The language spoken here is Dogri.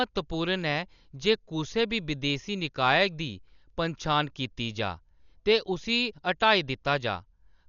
म्हत्तवपूर्ण ऐ जे कुसै बी बिदेशी निकाय दी पन्छान कीती जाऽ ते उसी हटाई दित्ता जाऽ,